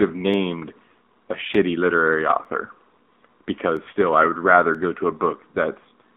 have named a shitty literary author because still I would rather go to a book that's